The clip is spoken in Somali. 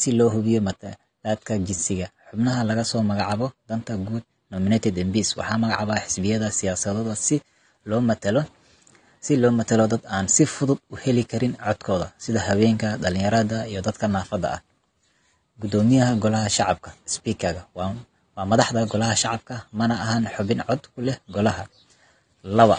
si loo hubiyo matalaadda jinsiga. Xubnaha laga soo magacaabo danta guud nominated MPs Waxaa magacaaba xisbiyada siyaasadeed si loo matalo dad aan si fudud u heli karin codkooda, sida haweenka, dhallinyarada, iyo dadka naafada ah. Gudoomiyaha Golaha Shacabka Speaker Waa madaxda Golaha Shacabka, mana ahan xubin cod ku leh golaha. 2.